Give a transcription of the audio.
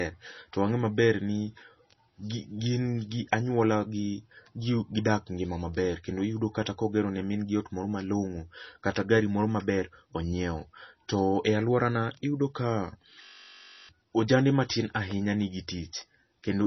,to wang'e maber ni gin gi anywolagi jii gidak ngima maber. Kendo iyudo kata kogero ne mingi ot moro malong'o kata gari moro maber onyiewo. To e alworana, iyudo ka ojande matin ahinya nigi tich, kendo